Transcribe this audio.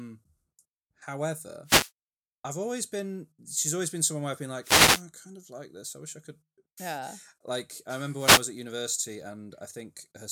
however, I've always been she's always been someone where I've been like, oh, I kind of like this. I wish I could yeah. Like I remember when I was at university, and I think her